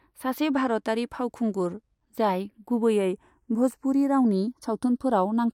सासे भारतयारि फावखुंगुर जाय गुबैयै भोजपुरि रावनि सावथुनफोराव